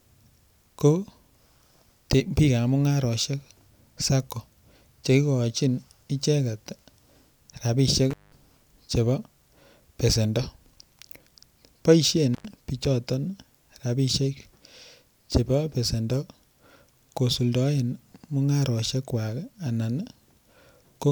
koo biikab mung'arosiek SACCO cheikochin icheket ii rapisiek chebo besendoo, boisien biichoton rapisiek chebo besendoo kosuldoen mung'arosiekwak anan ii ko